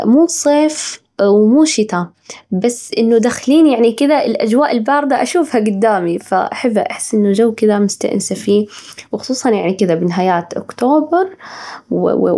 مو صيف ومو شتا، بس إنه داخلين يعني كده الأجواء الباردة أشوفها جدامي، أحبها أحس إنه الجو كذا مستأنسة فيه وخصوصا يعني كده بالنهايات أكتوبر